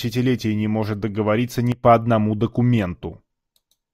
десятилетий не может договориться ни по одному документу.